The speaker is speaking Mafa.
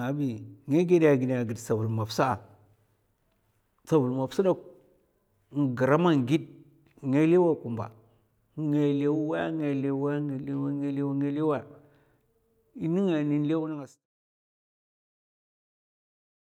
bi, nga gèda gid tsavul maf sa. tsavul maf sdok n'gra mang gid nga lèwa kumba nga lèwa nga lèwa nga lèwa ngalèwngalèwa nènga nan nlèw nga sta tanta, a tsukwa mu maf gudam